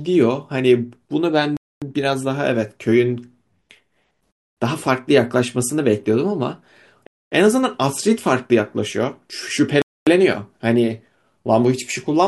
gidiyor. Hani bunu ben biraz daha evet köyün daha farklı yaklaşmasını bekliyordum ama en azından Astrid farklı yaklaşıyor. Ş- Şüpheleniyor. Hani lan bu hiçbir şey kullanmadan